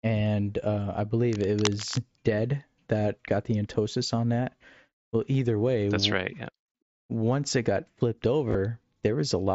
and uh, I believe it was Dead that got the Entosis on that. Well, either way, that's right. Yeah. Once it got flipped over, there was a lot